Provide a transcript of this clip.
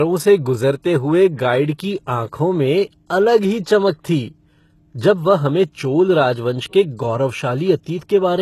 से गुज़रते हुए गाइड की आँखों में अलग ही चमक थी जब वह हमें चोल राजवंश के गौरवशाली अतीत के बारे